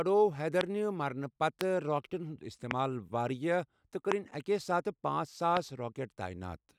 بڑوٚوحیدرنہِ مرنہٕ پتہٕ راکٹن ہُنٛد استعمال واریاہ ، تہٕ کٔرِن اکی ساتہٕ پانژھ ساس راکیٹ تٔعینات۔